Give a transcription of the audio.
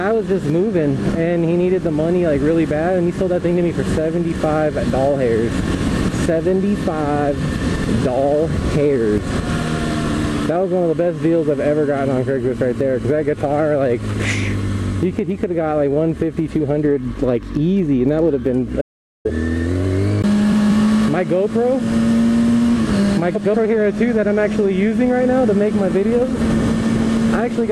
guy was just moving, and he needed the money like really bad, and he sold that thing to me for 75 doll hairs. 75 doll hairs that was one of the best deals I've ever gotten on Craigslist right there. Cause that guitar, like, you could he could have got like 150, 200, like easy, and that would have been a deal. My GoPro, my GoPro Hero 2 that I'm actually using right now to make my videos, I actually